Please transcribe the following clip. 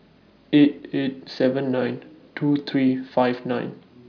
eight eight seven nine two three five nine